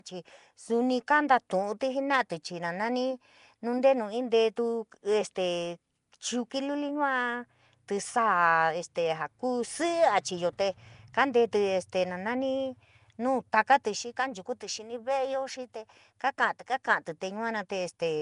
chii suni kantatu'utí jina'atí chii na nani nuu ntenu inteetu íí stee chuki luli yua tísaa este jaa kuu síí a chiyo tee kanteetí stee na nani nuu takate xii canchukutí xini ve'eyo xii te kaaka'atí, kaaka'atí tee yuana te ste